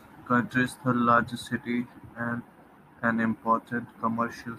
the country's third largest city, and an important commercial